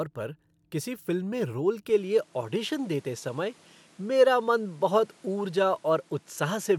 पर, किसी फ़िल्म में रोल के लिए ऑडिशन देते समय मेरा मन बहुत ऊर्जा और उत्साह से